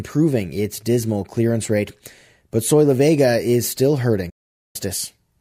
improving its dismal clearance rate, but Soila Vega is still hurting justice.